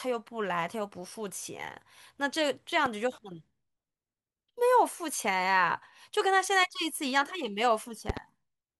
她又不来，她又不付钱，那这这样子就很没有付钱呀，就跟她现在这一次一样，她也没有付钱。